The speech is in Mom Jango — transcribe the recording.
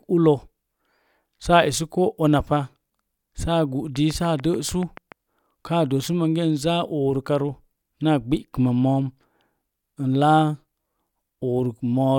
ullo saa esu ko unapa saa gh'dii saa də'su kaa doosu monge n zaa ovukarə na gbikəm a mom n laa oruk moro